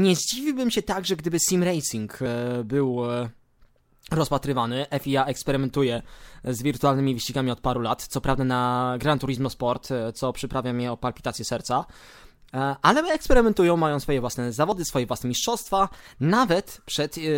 Nie zdziwiłbym się także, gdyby Sim Racing y, był y, rozpatrywany. FIA eksperymentuje z wirtualnymi wyścigami od paru lat, co prawda na Gran Turismo Sport, e, co przyprawia mnie o palpitację serca, e, ale eksperymentują, mają swoje własne zawody, swoje własne mistrzostwa. Nawet przed